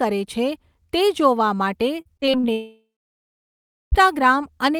કરે છે તે જોવા માટે તેમને ઇન્સ્ટાગ્રામ અને